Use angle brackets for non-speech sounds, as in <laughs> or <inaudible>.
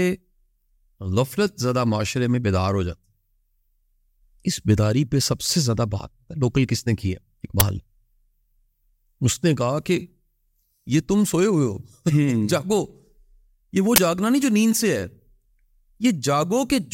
غفلت زدہ معاشرے میں بیدار ہو جاتے اس بیداری پہ سب سے زیادہ بات لوکل کس نے کی ہے اقبال اس نے کہا کہ یہ تم سوئے ہوئے ہو <laughs> جاگو یہ وہ جاگنا نہیں جو نیند سے ہے یہ جاگو کہ